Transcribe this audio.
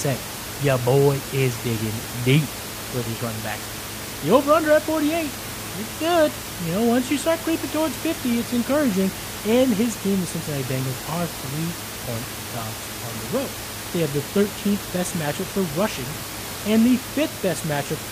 said, your boy is digging deep for these running backs. The over under at 48 pretty good. You know, once you start creeping towards 50, it's encouraging. And his team, the Cincinnati Bengals, are three point dogs on the road. They have the 13th best matchup for rushing and the fifth best matchup